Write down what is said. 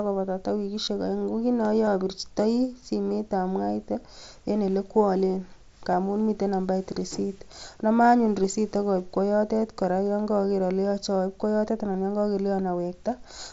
kakobek kenyisiek oeng, ko kit neoyoe abirtoi simoit amwaite en olekioleen, ngamun mitten nambait risit. Anome anyun risit ak aib koba yoton, yon korogeer ole choche aib kwoyotet, anan ko yon kokeleon awektaa.